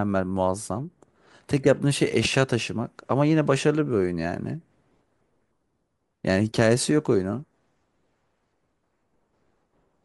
muazzam. Tek yaptığın şey eşya taşımak. Ama yine başarılı bir oyun yani. Yani hikayesi yok oyunun.